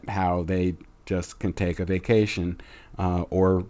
how they just can take a vacation uh, or,